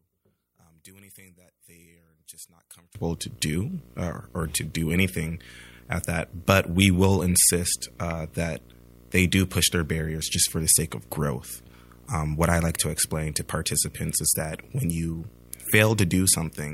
um, do anything that they are just not comfortable to do or, or to do anything at that. But we will insist uh, that they do push their barriers just for the sake of growth. Um, what I like to explain to participants is that when you fail to do something,